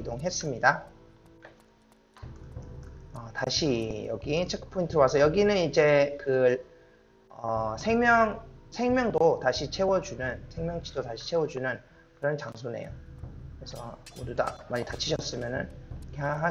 이동했습니다. 어, 다시 여기 체크포인트 와서 여기는 이제 그 어, 생명 생명도 다시 채워주는 생명치도 다시 채워주는 그런 장소네요. 그래서 모두 다 많이 다치셨으면은 그냥